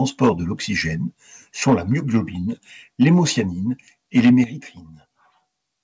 transport de l'oxygène sont la myoglobine, l'hémocyanine, et l'hémérythrine.